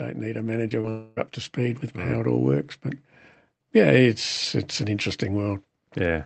don't need a manager once up to speed with mm. how it all works. But yeah, it's it's an interesting world. Yeah.